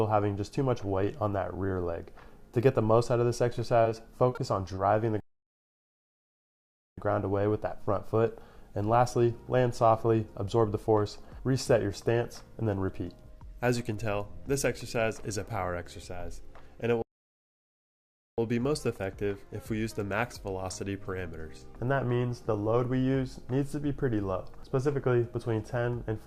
having just too much weight on that rear leg. To get the most out of this exercise, focus on driving the ground away with that front foot. And lastly, land softly, absorb the force, reset your stance, and then repeat. As you can tell, this exercise is a power exercise and it will be most effective if we use the max velocity parameters. And that means the load we use needs to be pretty low, specifically between 10 and